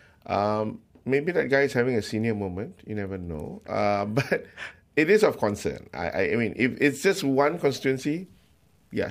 Um, maybe that guy is having a senior moment. You never know. Uh, but it is of concern. I, I, I mean, if it's just one constituency, yeah,